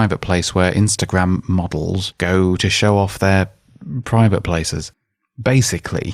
private place where Instagram models go to show off their private places. Basically,